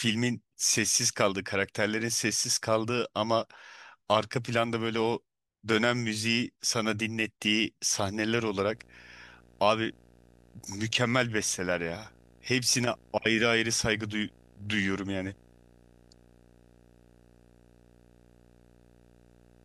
filmin sessiz kaldığı karakterlerin sessiz kaldığı ama arka planda böyle o dönem müziği sana dinlettiği sahneler olarak abi mükemmel besteler ya. Hepsine ayrı ayrı saygı duy- duyuyorum yani.